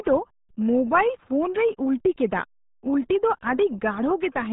ᱫᱚ mobile phone ᱨᱮᱭ ᱩᱞᱴᱤ ᱠᱮᱫᱟ ᱾ ᱩᱞᱴᱤ ᱫᱚ ᱟᱹᱰᱤ ᱜᱟᱲᱚ ᱜᱮ